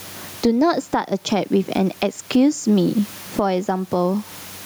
do not start a chat with an excuse me for example